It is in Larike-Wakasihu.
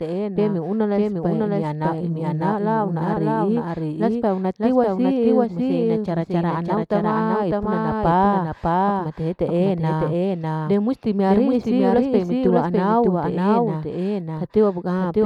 ena pe meuna lai supaya ime anau ime una ari'i la supaya tatiwa siu ena cara-cara anauta ma aipuna napa laku mate hete ena deng musti mari'i siu pematiwa anau ete ena tatiwa